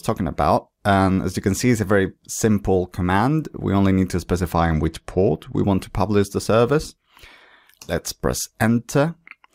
talking about. And as you can see, it's a very simple command. We only need to specify in which port we want to publish the service. Let's press enter.